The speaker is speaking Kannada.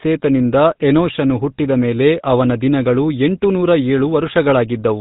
ಸೇತನಿಂದ ಎನೋಷನು ಹುಟ್ಟಿದ ಮೇಲೆ ಅವನ ದಿನಗಳು ಎಂಟುನೂರ ಏಳು ವರುಷಗಳಾಗಿದ್ದವು.